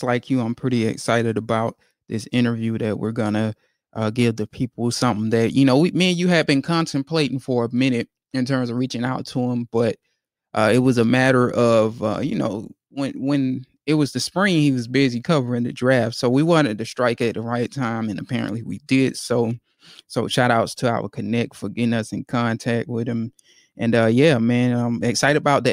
like you, I'm pretty excited about this interview that we're going to uh, give the people something that, you know, we, me and you have been contemplating for a minute in terms of reaching out to them, but uh, it was a matter of, uh, you know, when, when, it was the spring he was busy covering the draft so we wanted to strike at the right time and apparently we did so so shout outs to our connect for getting us in contact with him and uh, yeah, man, I'm excited about the